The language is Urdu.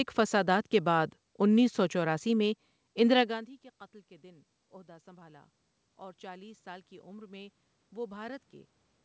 سکھ فسادات کے بعد انیس سو چوراسی میں اندرا گاندھی کے قتل کے دن عہدہ سنبھالا اور چالیس سال کی عمر میں وہ بھارت کے